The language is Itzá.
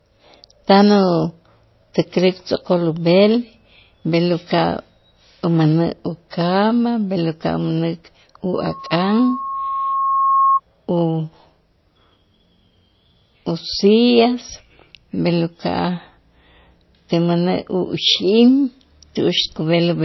Tan usecre tz'o'kol ub'el, b'el uka'aj umanäk ucama, bel ula'aj mänäk u a' k'aan, u- usillas, b'el uka'aj tinmänaj uxim tu'ux kub'el